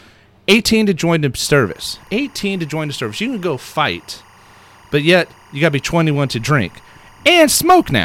18 to join the service. 18 to join the service. You can go fight, but yet you got to be 21 to drink and smoke now.